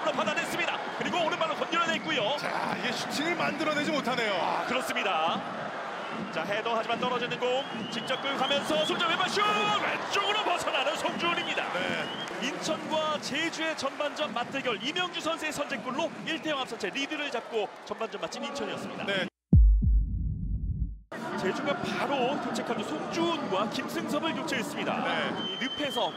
받아냈습니다. 그리고 오른발로 건드려냈고요. 자 이게 슈팅을 만들어내지 못하네요. 아, 그렇습니다. 자 헤더 하지만 떨어지는 공 직접 끌고 가면서 송준 왼발 슛 왼쪽으로 벗어나는 송준입니다 네. 인천과 제주의 전반전 맞대결 이명주 선수의 선제골로 1대0 앞선 채 리드를 잡고 전반전 마친 인천이었습니다 네. 제주가 바로 도착한 송주훈과 김승섭을 교체했습니다 네. 늪에서